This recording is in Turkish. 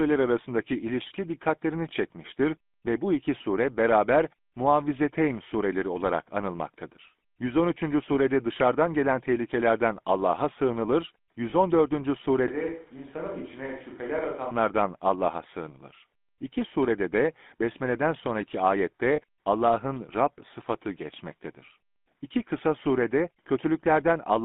arasındaki ilişki dikkatlerini çekmiştir ve bu iki sure beraber Muavvizeteyn sureleri olarak anılmaktadır. 113. surede dışarıdan gelen tehlikelerden Allah'a sığınılır, 114. surede insanın içine şüpheler atanlardan Allah'a sığınılır. İki surede de Besmele'den sonraki ayette Allah'ın Rab sıfatı geçmektedir. İki kısa surede kötülüklerden